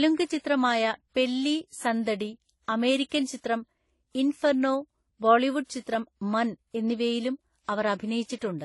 തെലുങ്ക് ചിത്രമായ പെല്ലി സന്ദഡി, അമേരിക്കൻ ചിത്രം Inferno, Bollywood ചിത്രം മൻ എന്നിവയിലും അവർ അഭിനയിച്ചിട്ടുണ്ട്.